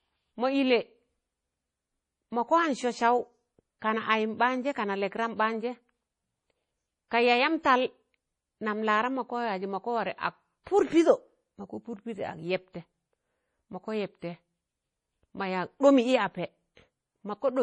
mọ ilẹ ma kwan sọọ saụ ka na ayim ɓaanjẹ, kana lẹkram ɓaanjẹ ka yayam tal, nam laram mọ ka yaji, mọ ka warẹ ag pụr pidọ, mụkụ pụr pidọ ag yẹp tẹ, mọka yẹptẹ, ma yak ɗọmi i apẹ, ma kọ